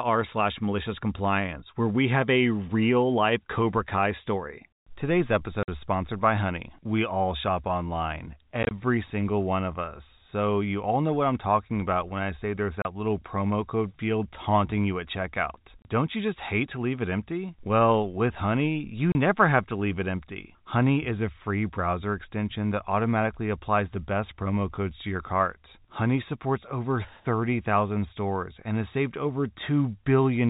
r slash malicious compliance, where we have a real life Cobra Kai story. Today's episode is sponsored by Honey. We all shop online every single one of us. So you all know what I'm talking about when I say there's that little promo code field taunting you at checkout. Don't you just hate to leave it empty? Well, with Honey, you never have to leave it empty. Honey is a free browser extension that automatically applies the best promo codes to your cart. Honey supports over 30,000 stores and has saved over $2 billion